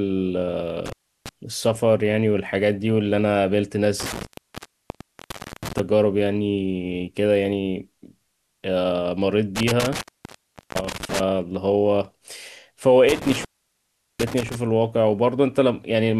ال- السفر يعني والحاجات دي واللي انا قابلت ناس تجارب يعني كده يعني آه، مريت فاللي هو فوقتني أشوف الواقع وبرضه أنت لم يعني